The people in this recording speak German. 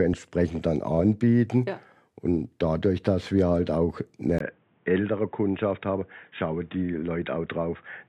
entsprechend dann anbieten. Ja. Und dadurch, dass wir halt auch eine ältere Kundschaft habe, schauen die Leute auch drauf,